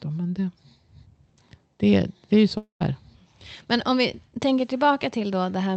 Då. Men det, det, det är ju så är. Men om vi tänker tillbaka till då det här